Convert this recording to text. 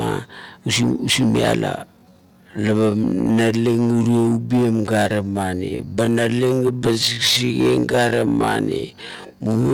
using miala laba naling urio ubien gara mani, ba naling ba siksikieng gare mani. Mumio